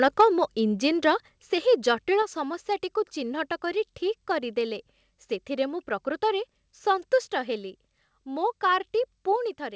ଜଣକ ମୋ ଇଞ୍ଜିନ୍‌ର ସେହି ଜଟିଳ ସମସ୍ୟାଟିକୁ ଚିହ୍ନଟ କରି ଠିକ୍ କରିଦେଲେ, ସେଥିରେ ମୁଁ ପ୍ରକୃତରେ ସନ୍ତୁଷ୍ଟ ହେଲି, ମୋ କାର୍‌ଟି ପୁଣି ଥରେ